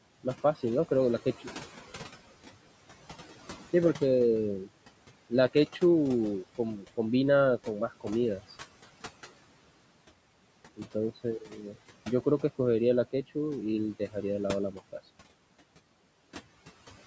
Más fácil, ¿no? Creo la ketchup. Sí, porque la ketchup com- combina con más comidas. Entonces, yo creo que escogería la ketchup y dejaría de lado la mostaza.